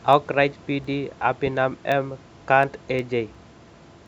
Arkwright PD, Abinum M. Cant AJ.